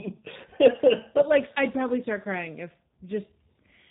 but like, I'd probably start crying if just.